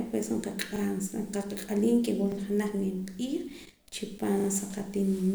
pues qat'aliim ke wula janaj nimq'iij chi paam sa qatimiiit